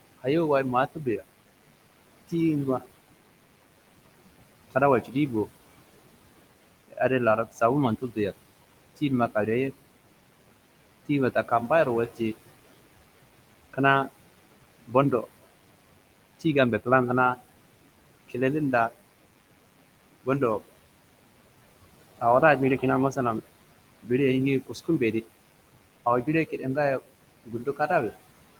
kayowuwa maa tulliya tiyi numma kadafa cili bo, adi laro safuman tultia tiyinumma kalewu ye, tiyinumma kampayiro walci ye, kuna mbundo tiyi kambe klan kena kelelin la, bundo awo la jili kuna masalan jili eyinguye kuskumbe di, awo jili ekedia ngayo gundo kadafuye